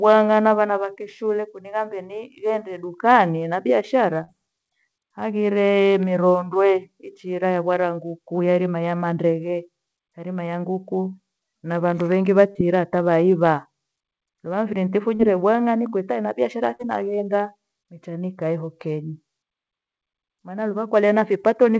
bwang'a na vana vake shule kuninga mbenii yaende dukani na biashara. Hagire mirondwe ichira yagwara nguku yairima yamandeghe. Harima ya nguku na vandu vengi vachira hata vaiva. Mira mfiri ntifunya rebwang'a nikuita ena biashara thinaghenda nichanikaeho kenyi. Maana luva kwalea na vipato ni